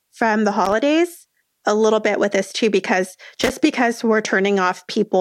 from the holidays a little bit with this too, because just because we're turning off people